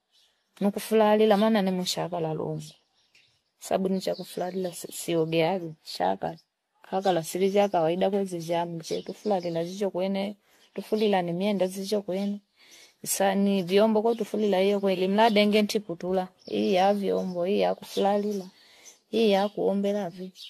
na kufulalila maana nimushakala lalumba sabuni chakufulali la siogeagi shaka, sili ya kawaida kwada zezisia chetu flani nazicho kwene tufululilani miende ziso kwenu na sa viombo kwetu fulila iyo kweli imladi engemtipu tula iyaavyombo ii ya kufulalila ii yakulombela